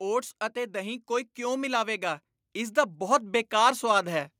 Oats ਅਤੇ ਦਹੀਂ ਕੋਈ ਕਿਉਂ ਮਿਲਾਵੇਗਾ? ਇਸ ਦਾ ਬਹੁਤ ਬੇਕਾਰ ਸੁਆਦ ਹੈ।